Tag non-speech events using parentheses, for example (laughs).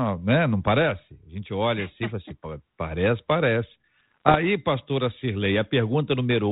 uma, né? Não parece? A gente olha assim e fala assim, (laughs) parece, parece. Aí, pastora Cirlei, a pergunta número